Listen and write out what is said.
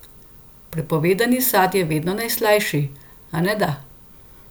Prepovedani sad je vedno najslajši, aneda?